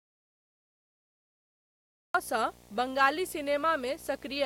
सँ बङ्गाली सिनेमामे सक्रिय